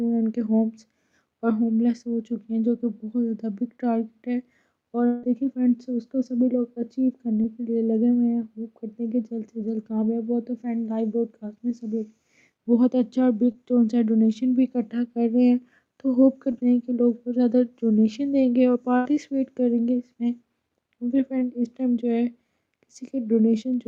हुए हैं उनके होम्स और होमलेस हो चुके हैं जो कि बहुत ज़्यादा बिग टारगेट है और देखिए फ्रेंड्स उसको सभी लोग अचीव करने के लिए लगे हुए हैं होप करते हैं कि जल्द से जल्द कामयाब हो तो फ्रेंड लाइव ब्रॉडकास्ट में सभी बहुत अच्छा और बिग जो उनसे डोनेशन भी इकट्ठा कर रहे हैं तो होप करते हैं कि लोग बहुत ज़्यादा डोनेशन देंगे और पार्टिसिपेट करेंगे इसमें क्योंकि फ्रेंड इस टाइम जो है किसी के डोनेशन जो